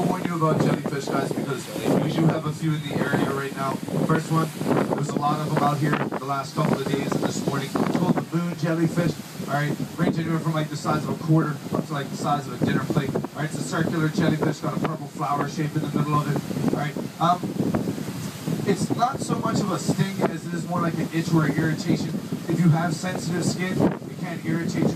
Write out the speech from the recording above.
warn you about jellyfish, guys, because we do have a few in the area right now. First one, there's a lot of them out here the last couple of days and this morning. It's called the moon jellyfish. All right, range anywhere from like the size of a quarter up to like the size of a dinner plate. All right, it's a circular jellyfish, got a purple flower shape in the middle of it. All right, um, it's not so much of a sting as it is more like an itch or an irritation. If you have sensitive skin, it can irritate you